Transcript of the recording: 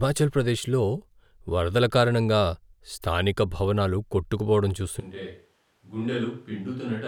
హిమాచల్ ప్రదేశ్లో వరదల కారణంగా స్థానిక భవనాలు కొట్టుకుపోవడం చూస్తుంటే గుండెలు పిండుతున్నట్టు